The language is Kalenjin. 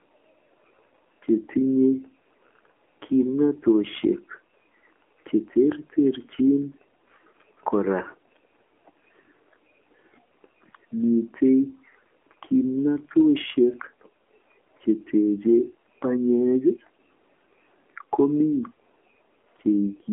ako tinye kimnatoshek cheterterchin kora. Mitei kimnatoshek cheteche banyek. Komi